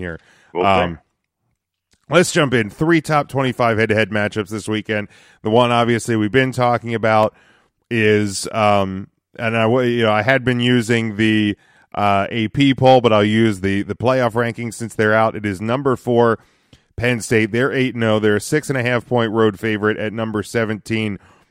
here we'll um, Let's jump in. Three top 25 head to head matchups this weekend. The one, obviously, we've been talking about is, um, and I, you know, I had been using the uh, AP poll, but I'll use the, the playoff rankings since they're out. It is number four, Penn State. They're 8 0. They're a six and a half point road favorite at number 17,